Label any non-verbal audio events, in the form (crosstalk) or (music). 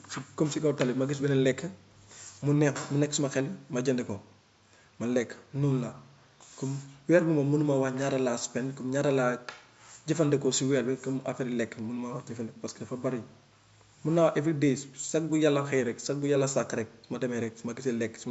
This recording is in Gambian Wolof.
si (noise) comme si kaw tali bi ma gis benn lekk, mu neex ma (noise) mu nekk suma xel ma jënd ko, ma lekk noonu la. Comme weer bi moom munu ma wax ñaata laa spend comme ñaata laa (noise) jëfandikoo si weer bi comme afeeru lekk munu maa wax jëfandi parce que dafa bari. Mun naa wax every day chaque bu yàlla xëyee rek chaque bu yàlla sàkk rek su ma demee rek su ma gisee lekk mu